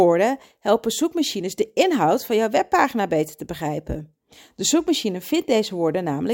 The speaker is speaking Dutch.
zoekwoorden helpen zoekmachines de inhoud van jouw webpagina beter te begrijpen. De zoekmachine vindt deze woorden namelijk